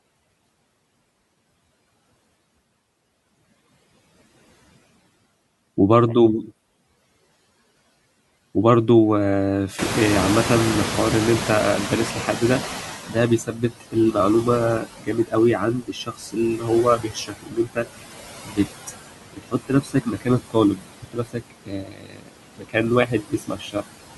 وبرضو وبرضو آه، في آه، عامة حوار ان انت تدرس لحد ده ده بيثبت المعلومة جامد قوي عند الشخص اللي هو بيشرح لان انت بت بتحط نفسك مكان الطالب بتحط نفسك آه، مكان واحد بيسمع الشرح